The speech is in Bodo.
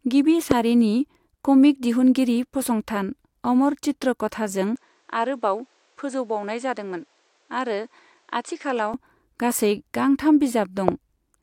गिबि सारिनि क'मिक दिहुनगिरि फसंथान अमर चित्र कथाजों आरोबाव फोजौबावनाय जादोंमोन आरो आथिखालाव गासै गांथाम बिजाब दं,